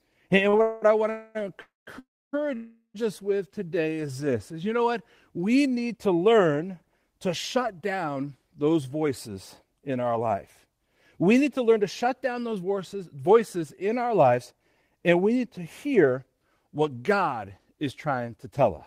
And what I want to encourage us with today is this is you know what? We need to learn to shut down those voices in our life. We need to learn to shut down those voices, voices in our lives, and we need to hear what God is trying to tell us.